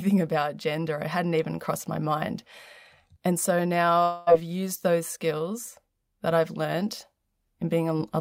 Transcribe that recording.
anything about gender. It hadn't even crossed my mind. And so now I've used those skills that I've learned in being a